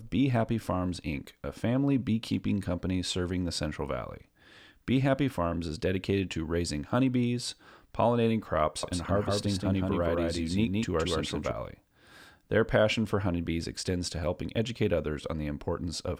Bee Happy Farms, Inc., a family beekeeping company serving the Central Valley. Bee Happy Farms is dedicated to raising honeybees, pollinating crops, and harvesting honey varieties unique to our Central Valley. Their passion for honeybees extends to helping educate others on the importance of